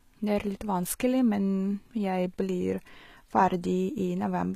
Det er litt vanskelig, men jeg blir ferdig i november.